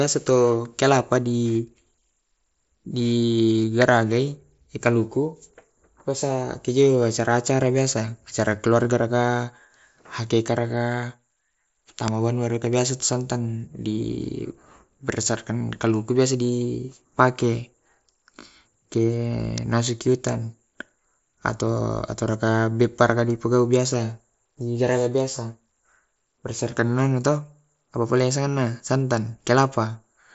biasa tu kelapa di di garagai dikaluku biasa ke jeu acara acara biasa acara keluarga raka hakeka raka, matama wan wanua biasa santan di perasakan kaluku biasa dipake ke nasu keutan atau, atau raka beppa raka dipugau biasa besertanganu to asenna na santan kelapa.